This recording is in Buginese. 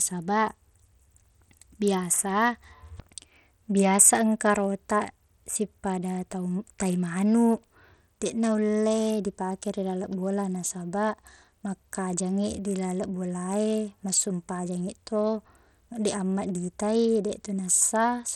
Nasabaq, biasa- biasa engka rotaq sippada tau- tai manuq, deqna ulle dipake ri laleng bola. Nasabaq, makkajangngi di laleng bola e, massumpajangngi to, deq amma diitai deqtu na sah